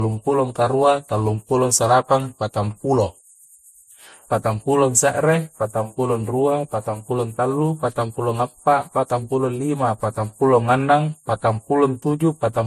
tallung pulo karua tallung pulo salapang patang pulo. patang pulo se're patang pulo nrua patang pulo tallu patang pulo ngappa patang pulo lima patang pulo ngannang patang pulo ntuju patang